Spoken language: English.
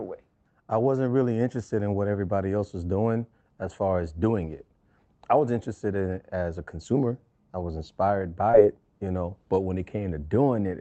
way? I wasn't really interested in what everybody else was doing as far as doing it. I was interested in it as a consumer I was inspired by it, you know. But when it came to doing it,